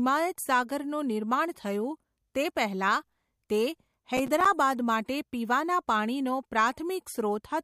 હિમાયત સાગરનું નિર્માણ થયું તે પહેલાં તે હૈદરાબાદ માટે પીવાના પાણીનો પ્રાથમિક સ્રોત